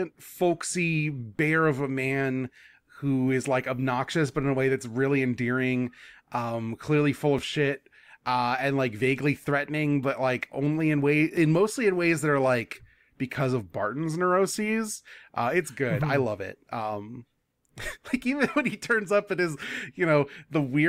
folksy bear of a man who is like obnoxious, but in a way that's really endearing, um, clearly full of shit, uh, and like vaguely threatening, but like only in way, in mostly in ways that are like because of Barton's neuroses. Uh, it's good. I mm-hmm. love it. Um, like even when he turns up in his you know the